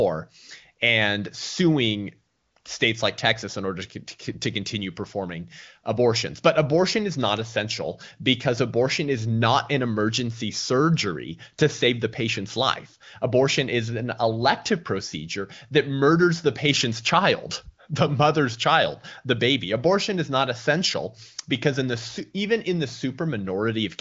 more, and suing states like Texas in order to, to, to, continue performing abortions. But abortion is not essential because abortion is not an emergency surgery to save the patient's life. Abortion is an elective procedure that murders the patient's child the mother's child, the baby. Abortion is not essential because in the even in the super minority of